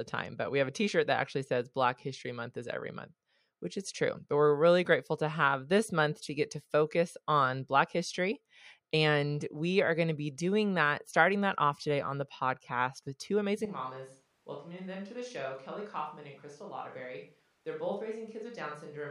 the time but we have a t-shirt that actually says black history month is every month which is true but we're really grateful to have this month to get to focus on black history and we are going to be doing that starting that off today on the podcast with two amazing mamas welcoming them to the show Kelli Caughman and crystal Lotterberry they're both raising kids with down syndrome